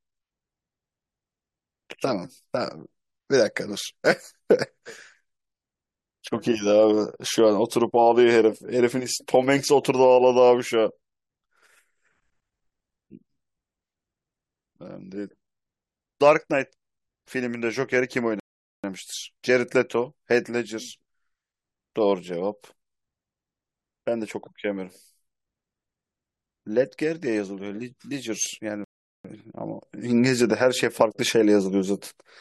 Tamam. Tamam. Bir dakika dur. Çok iyiydi abi. Şu an oturup ağlıyor herif. Herifin is- Tom Hanks oturdu ağladı abi şu an. Ben de- Dark Knight Filminde Joker'i kim oynamıştır? Jared Leto, Heath Ledger. Doğru cevap. Ben de çok okuyamıyorum. Ledger diye yazılıyor. Le- Ledger yani ama İngilizce'de her şey farklı şeyle yazılıyor zaten.